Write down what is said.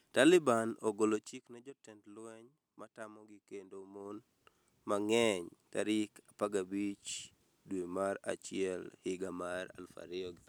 Taliban ogolo chik ne jotend lweny matamogi kendo mon mang'eny tarik 15 dwe mar achiel higa mar